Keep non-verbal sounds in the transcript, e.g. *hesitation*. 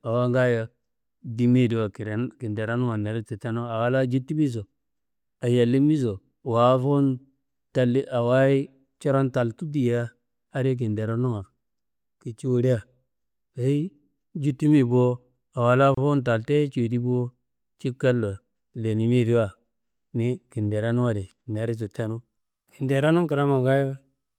awo ngaayo dimiyediwa kinderonuma neditu tenu, awo la jutimiso, ayellimiso *hesitation* awoyi coron taltu dia, kinderonuma kici wolia. Dayi jutumiye bo, awo la fuwun taltuye cudi bo, cikalo lenimiyediwa ni kinderonuma adi neditu tenu, kinderonum krama ngaayo